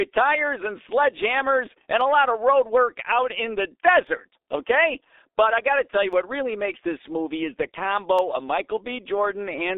tires and sledgehammers and a lot of road work out in the desert, okay? But I got to tell you, what really makes this movie is the combo of Michael B. Jordan and